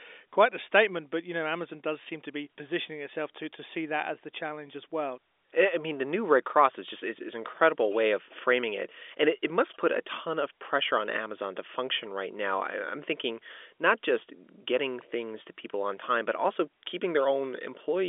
quite a statement, but, you know, Amazon does seem to be positioning itself to, to see that as the challenge as well. I mean, the new Red Cross is just is, is an incredible way of framing it, and it, it, must put a ton of pressure on Amazon to function right now. I, I'm thinking not just getting things to people on time, but also keeping their own employees